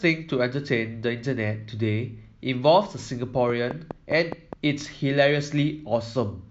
thing to entertain the Internet today involves Singaporean and it's hilariously awesome